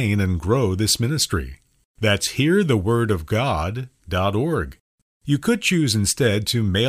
and grow this ministry. That's hearthewordofgod.org. You could choose instead to mail